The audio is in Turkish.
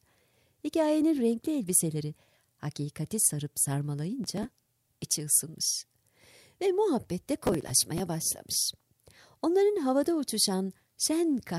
Hikayenin renkli elbiseleri hakikati sarıp sarmalayınca içi ısınmış ve muhabbette koyulaşmaya başlamış. Onların havada uçuşan şen